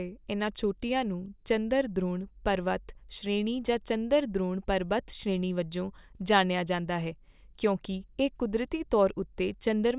ਇਨ੍ਹਾਂ ਚੋਟੀਆਂ ਨੂੰ ਚੰਦਰਦ੍ਰੋਣ ਪਰਬਤ ਸ਼੍ਰੇਣੀ ਜਾਂ ਚੰਦਰਦ੍ਰੋਣ ਪਰਬਤ ਸ਼੍ਰੇਣੀ ਵਜੋਂ ਜਾਣਿਆ ਜਾਂਦਾ ਹੈ ਕਿਉਂਕਿ ਇਹ ਕੁਦਰਤੀ ਤੌਰ ਉੱਤੇ ਚੰਦਰਮਾ